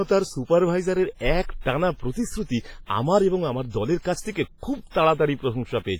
সুপারভাইজারের একটানা প্রতিশ্রুতি আমার এবং আমার দলের কাছ থেকে খুব তাড়াতাড়িই প্রশংসা